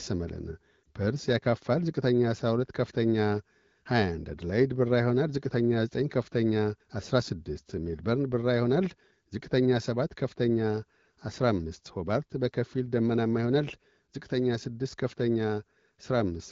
እናሰማለን። ፐርስ ያካፋል። ዝቅተኛ 12፣ ከፍተኛ 21። አድላይድ ብራ ይሆናል። ዝቅተኛ 9፣ ከፍተኛ 16። ሜልበርን ብራ ይሆናል። ዝቅተኛ 7፣ ከፍተኛ 15። ሆባርት በከፊል ደመናማ ይሆናል። ዝቅተኛ 6፣ ከፍተኛ አምስት